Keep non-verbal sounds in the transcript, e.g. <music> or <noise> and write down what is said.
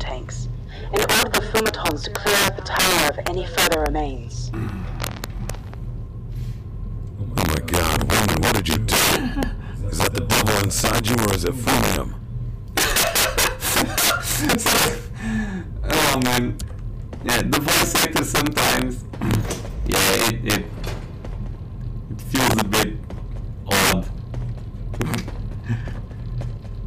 tanks and ordered the fumatons to clear out the tower of any further remains. Oh my god, woman, what did you do? <laughs> is that the devil inside you or is it fumium? <laughs> so the... Oh man. Yeah, the voice actor sometimes... Yeah, it, it feels a bit odd. <laughs>